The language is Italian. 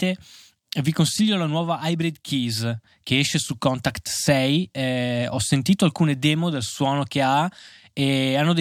vi consiglio la nuova Hybrid Keys che esce su Contact 6, eh, ho sentito alcune demo del suono che ha e hanno dei